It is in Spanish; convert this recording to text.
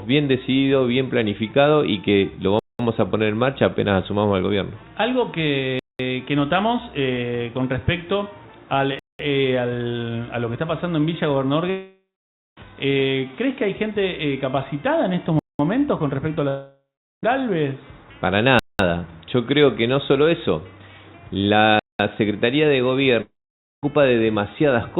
bien decidido, bien planificado y que lo vamos a poner en marcha apenas asumamos al gobierno. Algo que, notamos eh, con respecto eh, a lo que está pasando en Villa Gobernador eh, ¿crees que hay gente capacitada en estos momentos con respecto a la Galvez? Para nada. Yo creo que no solo eso. La Secretaría de Gobierno ocupa de demasiadas